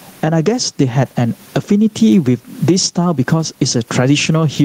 and I guess they had an affinity with this style because it's a traditional